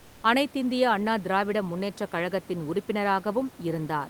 அனைத்திந்திய அண்ணா திராவிட முன்னேற்றக் கழகத்தின் உறுப்பினராகவும் இருந்தார்.